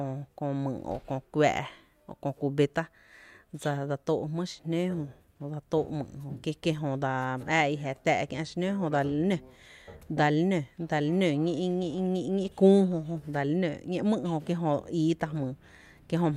ⱥ’ köö myy’ o kö ⱥ’ köö cubeta jö dsa tó’ jmý’ xinǿǿ jö, jö dsa tóó’ ‘myy’ jö, jo dsa my ⱥⱥ í’ jáaá tá’ kiä’ xinǿǿ jö dsal nǿ, dsal nǿ ñí’ ñí’ ñí’ küü jö jö ‘ñee ‘myy’ jö jö, kie’ jö my jngÿ